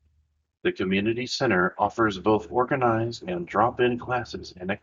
The community center offers both organized and drop-in classes and